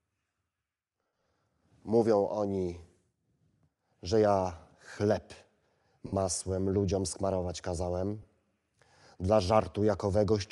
Mówią oni, że ja chleb masłem ludziom skmarować kazałem, dla żartu jakowegoś